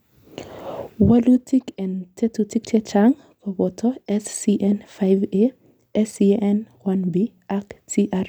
Wolutik en tekutik chechang', koboto SCN5A, SCN1B ak